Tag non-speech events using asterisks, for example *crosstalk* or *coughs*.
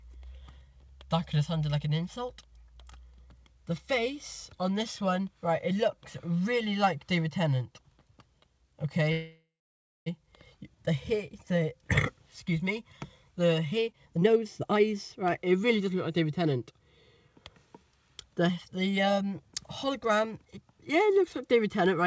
That could have sounded like an insult. The face on this one, right, it looks really like David Tennant. Okay? The hair, the, *coughs* excuse me, the hair, the nose, the eyes, right, it really does look like David Tennant. The, the um, hologram, it, yeah, it looks like David Tennant, right?